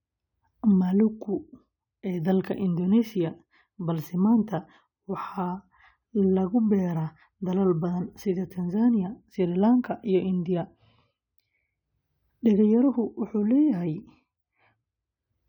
Maluku ee dalka Indonesia, balse maanta waxaa lagu beeraa dalal badan sida Tanzania, Sri Lanka, iyo India. Dega yarahu wuxuu leeyahay